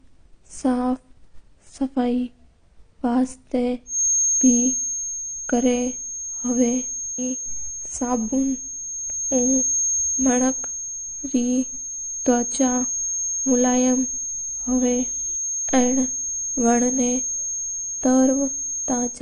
साफ-सफाई भी करा हा। साबुन उ मानक रे त्वचा बे मुलायम हवा हा एन ना